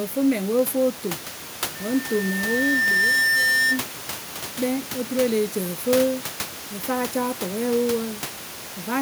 pǝ fǝ mɛŋwe ǝ fǝ o toŋ. Vǝ ŋ toŋ mɛŋnwe wǝ ŋ kpɨ wɨ ŋ rǝǝnɨ kpɛŋ oturu e leh ci ǝ fǝ ǝ fǝ a caa tʊwɛwe wǝǝ. Va